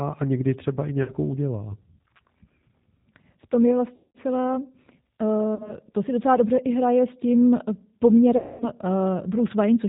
a někdy třeba i nějakou udělá. V tom je vlastně docela, eh, to si docela dobře i hraje s tím poměrem Bruce Wayne, což